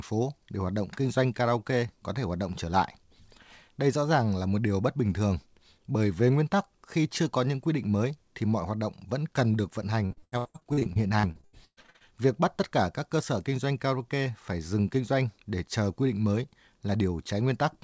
phố để hoạt động kinh doanh karaoke có thể hoạt động trở lại. Đây rõ ràng là một điều bất bình thường bởi về nguyên tắc, khi chưa có những quy định mới thì mọi hoạt động vẫn cần được vận hành theo các quy định hiện hành. Việc bắt tất cả các cơ sở kinh doanh karaoke phải dừng kinh doanh để chờ quy định mới là điều trái nguyên tắc.